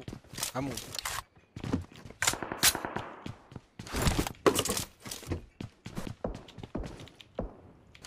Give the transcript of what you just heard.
اموت